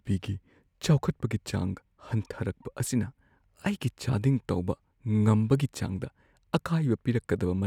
ꯄꯤ. ꯒꯤ ꯆꯥꯎꯈꯠꯄꯒꯤ ꯆꯥꯡ ꯍꯟꯊꯔꯛꯄ ꯑꯁꯤꯅ ꯑꯩꯒꯤ ꯆꯥꯗꯤꯡ ꯇꯧꯕ ꯉꯝꯕꯒꯤ ꯆꯥꯡꯗ ꯑꯀꯥꯏꯕ ꯄꯤꯔꯛꯀꯗꯕ